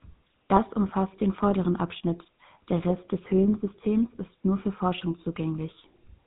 Das umfasst den vorderen Abschnitt, der Rest des Höhlensystems ist nur für Forschung zugänglich.